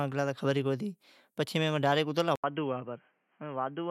نوان گلا ھوین ائین مین اترلا اودھو واھ بر۔